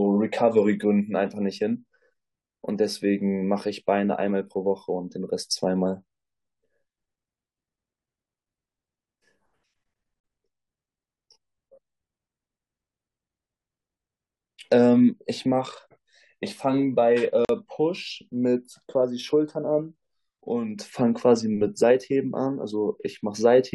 Recovery-Gründen einfach nicht hin. Und deswegen mache ich Beine einmal pro Woche und den Rest zweimal. Ähm, ich mach, ich fange bei äh, Push mit quasi Schultern an und fange quasi mit Seitheben an. Also ich mache